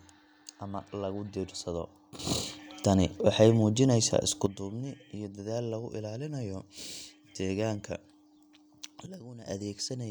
ama lagu diirsado. Tani waxay muujinaysaa isku-duubni iyo dadaal lagu ilaalinayo deegaanka, laguna adeegsanayo